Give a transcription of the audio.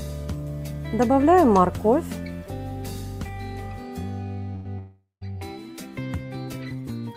Добавляем морковь.